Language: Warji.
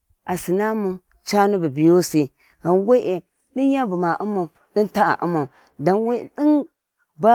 a sinna mu cani bu biynsi ghan wee din yani bu ma umum dau wee din